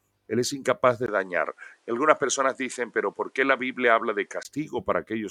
Él es incapaz de dañar. Algunas personas dicen, pero ¿por qué la Biblia habla de castigo para aquellos